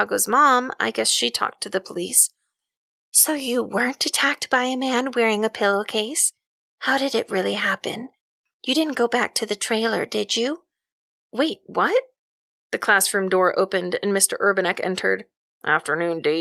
Tiago's mom. I guess she talked to the police. So you weren't attacked by a man wearing a pillowcase? How did it really happen? You didn't go back to the trailer, did you? Wait, what? The classroom door opened and Mr. Urbanek entered. Afternoon, D.